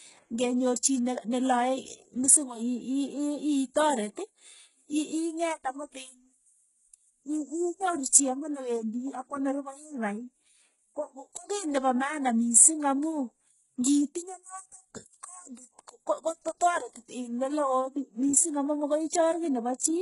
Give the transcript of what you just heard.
ng'enyoor chii ne- nelae musiko ii- ii- itareeti ii- ii- iing'et ang'ot iin ii- ii- inyoru chii ang'ot chii ne wendi akwame rupa ipai, ko- ko kokiy nepa maana misiing amu ng'itinye notok ko- kondit ko- ko- kotareti iin ole oo mi- misiing amo- mo mo koichoor kiy nepo chii